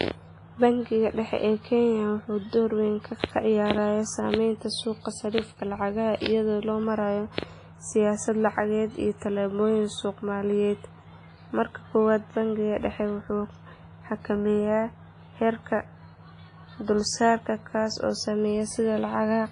Bangiga dhexe ee kenya wuxuu door weyn ka ciyaaraa saameynta suuqa sarrifka lacagaha iyadoo loo marayo siyaasad lacageed iyo talaabooyin suuq maaliyadeed. Marka koowaad bangiga dhexe wuxuu xakameeyaa heerka dulsaarka kaas oo saameeya sida lacagaha